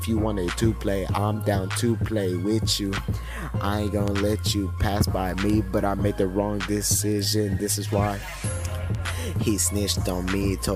you wanted to play, I'm down to play with you. I ain't gonna let you pass by me, but I made the wrong decision. This is why he snitched on me.